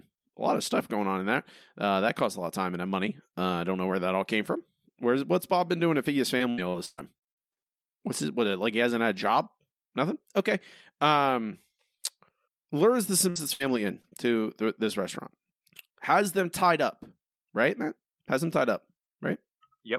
a lot of stuff going on in that. Uh, that costs a lot of time and money. Uh, I don't know where that all came from. Where's what's Bob been doing to feed his family all this time? What's his, what? Like he hasn't had a job? Nothing. Okay. Um, lures the Simpsons family in to th- this restaurant. Has them tied up, right, Matt? Has them tied up.